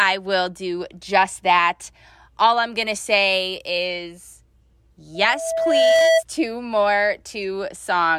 I will do just that. All I'm going to say is yes, please, two more two song